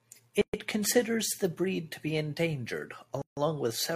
It considers the breed to be endangered, along with